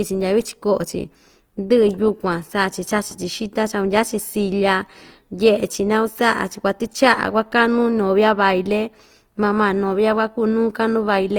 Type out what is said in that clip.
tyiꞌi‑chi ndyavichin koꞌo‑chi ndiꞌi yukuan saꞌa‑chi chachi‑chi xita chakundya‑chi silya ndyeꞌe‑chi naku saꞌa‑chi kuatichaꞌa kuakanu novia baile maa m novia kuakunuu kanu baile